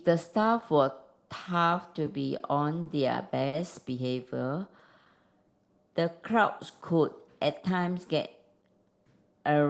the staff were taught to be on their best behaviour the crowds could at times get